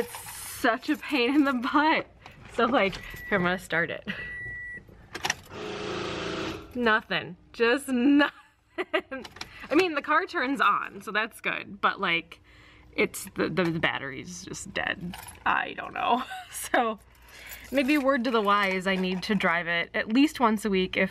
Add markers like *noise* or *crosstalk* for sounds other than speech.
it's such a pain in the butt. So like, here, I'm gonna start it. *laughs* nothing, just *laughs* nothing. I mean, the car turns on, so that's good, but like, it's the, the, battery's just dead. I don't know. *laughs* So maybe word to the wise, I need to drive it at least once a week, if